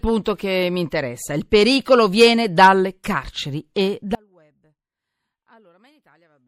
punto che mi interessa. Il pericolo viene dalle carceri e dal